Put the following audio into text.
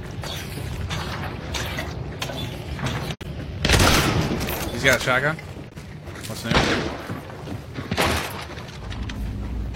him. He's got a shotgun. What's new?